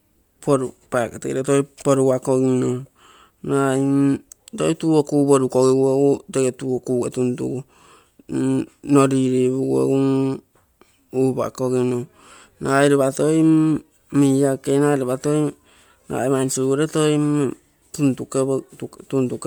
bucket gere toi porugakogino nagai toi tuu porukogino toi tege tuu o kuge tuntugu nno riripugu egu mm upakogino nagai ropa toi mia-ka nagai mansiru gere toi mm